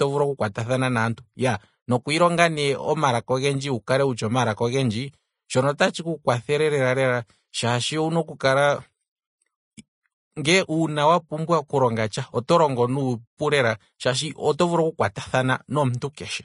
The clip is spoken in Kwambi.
vulu oku kwatathana naantu, iyaa nokwiilonga ne omalaka ogendji wu kale wutshi omalaka ogendji, shono otatshiku kwathele lela lela shaashi owuna oku kala nge uuna wa pumbwa okulonga tsha, oto longo nuupu lela, shaashi oto vulu oku kwata thana nomuntu keshe,